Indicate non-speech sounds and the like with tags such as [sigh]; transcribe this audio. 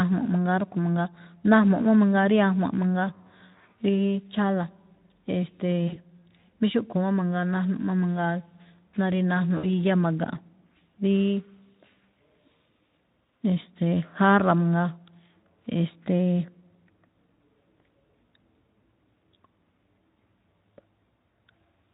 najmuꞌ mangaa rúꞌkho̱ mangaa, najmuꞌ má mangaa rí ajwa̱nꞌ mangaa, ríí chála̱, e̱ste̱e̱. Mí xúꞌkho̱ má mangaa najmuꞌ má mangaa ná rí najno̱ꞌ iya ma̱ga̱nꞌ, ríí [hesitation] e̱ste̱e̱, jarra mangaa, e̱ste̱e̱.